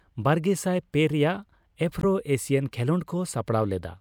ᱵᱟᱨᱜᱮᱥᱟᱭ ᱯᱮ ᱨᱮᱭᱟᱜ ᱟᱯᱯᱷᱨᱳᱼᱮᱥᱤᱭᱟᱱ ᱠᱷᱮᱹᱞᱳᱰ ᱠᱚ ᱥᱟᱯᱲᱟᱣ ᱞᱮᱫᱟ ᱾